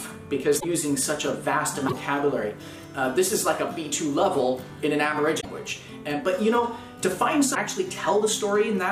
because using such a vast amount vocabulary. Uh, this is like a B2 level in an Aborigine language. And, but you know, to find somebody actually tell the story in